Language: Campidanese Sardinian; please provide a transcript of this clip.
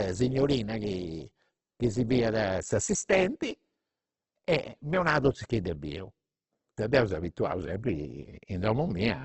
signorina chi chi si fadiat s'assistenti e mi 'onat u' zichedd'e binu. Poita deu seu abituau sempri in domu mia